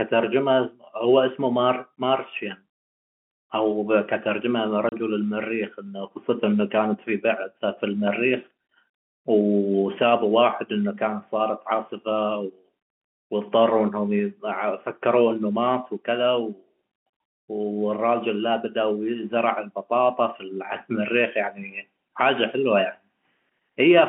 كترجمة هو اسمه مار مارشيان أو ب- كترجمة رجل المريخ إنه قصته إنه كانت في بعثة في المريخ وسابوا واحد إنه كان صارت عاصفة و- واضطروا إنهم يضع- فكروا إنه مات وكذا و- والراجل لا بدأ يزرع البطاطا في ال- على المريخ يعني حاجة حلوة يعني هي